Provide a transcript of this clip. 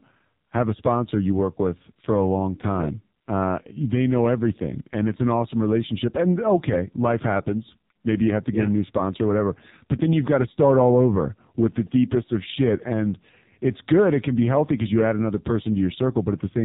have a sponsor you work with for a long time, yeah. uh, they know everything, and it's an awesome relationship. And okay, life happens. Maybe you have to get yeah. a new sponsor or whatever, but then you've got to start all over with the deepest of shit. And it's good; it can be healthy because you add another person to your circle. But at the same